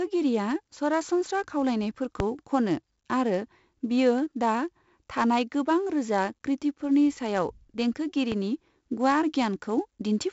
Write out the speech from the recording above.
देंखोगिरिया सरासनस्रा खावलायनायफोरखौ खनो, आरो बियो दा थानाय गोबां रोजा कृतिफोरनि सायाव देंखोगिरिनि गुवार गियानखौ दिन्थिफुङो।